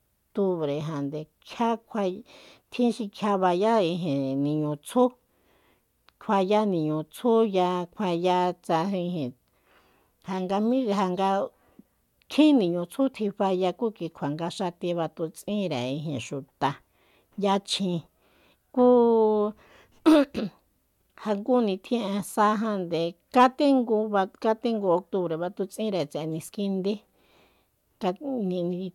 octubre jande kjia kjuae tjin xi kjia bayá ijin niñu tsjú kjuayá niñutsjúya kjuayá tsa ijin janga mí kjin niñutsju tji faya kú kukjua nga xati batuts'inre ijin xuta yachjin kú ja ngu nitjin'e sa jande katengu octubre batutsínre tse'e niskindí nga